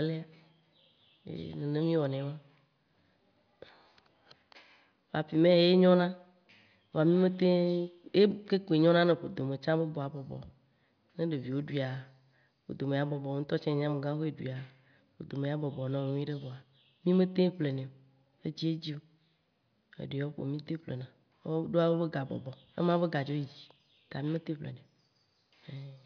nene mì wɔ nɛ ye ma. Parfumea ye nyo na voa mì me tem eye ke kpoe nyona ne ƒodo me tsã boabɔbɔ. Ne ɖeviwo ɖuia ƒodome abɔbɔ, wo ŋtɔ tsã ye nye amegãxoxo ye eduia, ƒodo me abɔbɔ nɔ nyuiɖe vɔa, mì me tem ƒlenae edzidzi o, eɖea kpo mì tem ƒlena ɖoa wo be ga bɔbɔ, ema be ga dzo yi dzi ta mì me tem ƒlenɛo ein